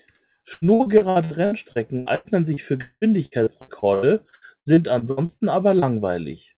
Schnurgerade Rennstrecken eignen sich für Geschwindigkeitsrekorde, sind ansonsten aber langweilig.